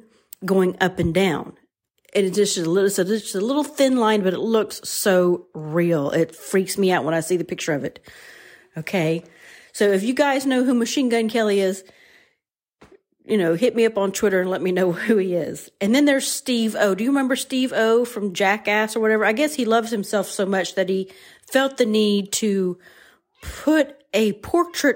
going up and down. And it's just a little, it's, just a little thin line, but it looks so real. It freaks me out when I see the picture of it. Okay. So if you guys know who Machine Gun Kelly is, you know, hit me up on Twitter and let me know who he is. And then there's Steve O. Do you remember Steve O from Jackass or whatever? I guess he loves himself so much that he felt the need to put a portrait